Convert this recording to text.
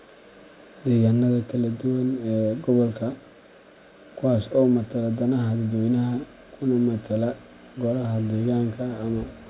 deegaannada kala duwan ee gobolka kuwaas oo matala danaha dadweynaha kuna metela golaha deegaanka ama